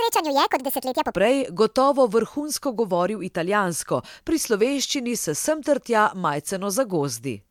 srečanju je, kot desetletja poprej, gotovo vrhunsko govoril italijansko, pri slovenščini se sem ter tja majceno zagozdi.